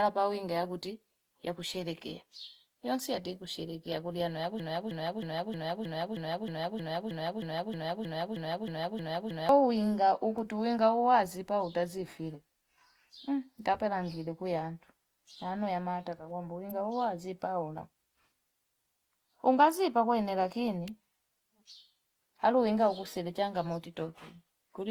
pawinge nakuti yakusherekea nisonsi yati kusherekea kuliano yakusherekea kwahiyo uwinga ukulinga walitaziifili, mmmh! ngaapa ngalikuli yatu maana ya mata kuwinga uazipa ola ungazipa kwene lakini alowinga kusele changamoto titoki kulibidi